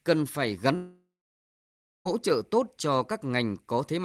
cần phải gắn hỗ trợ tốt cho các ngành có thế